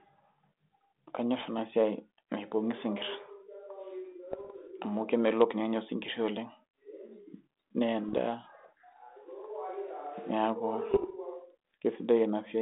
kanyorr ena siai naibung'i isinkirr amu kemelok nyenye osinkirri oleng naa endaa niaku kesidai ena siai